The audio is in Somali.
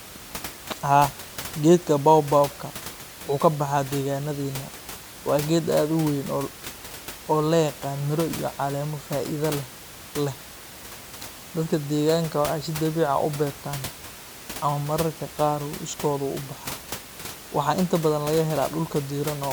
Haa, geedka baobab-ka wuu ka baxaa deegaanadeenna. Waa geed aad u weyn oo la yaqaan miro iyo caleemo faa’iido leh leh. Dadka deegaanka waxay si dabiici ah u beertaan ama mararka qaar wuu iskood u baxaa. Waxaa inta badan laga helaa dhulka diiran